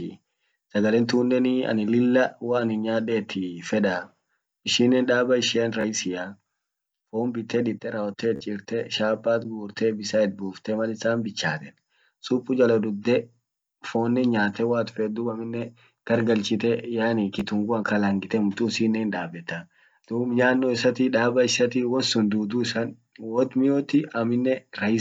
sagalen tunenii lilla woanin nyaadet feeda ishinen daaba ishian rahisia wom bitte ditte rawotet chifte shapat guurte bisan it buufte mal isan bichaatan supu jala dudde fonen nyaate woat fet dum aminen gar galchite yani kitunguan kalangite mutusinen hindabeta duub nyano isati daaba isati won sun tuutu isa wot mioti aminen rahisia.